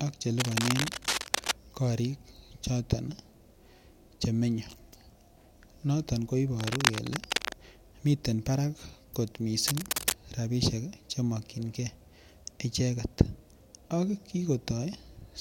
ak che lipanen korik choton ii che menye. Noton ko iboru kelee miten barak kot missing rabishek che mokyingee icheget ak kikotoo